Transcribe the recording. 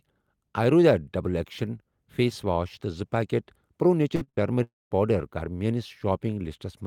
Ayurveda double action face wash تہٕ زٕ packet pro nature turmeric powder کَر میٲنِس شاپنگ لسٹَس